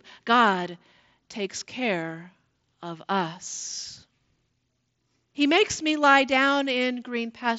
God takes care of us. He makes me lie down in green